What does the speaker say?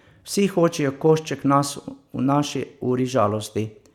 Vsi hočejo košček nas v naši uri žalosti.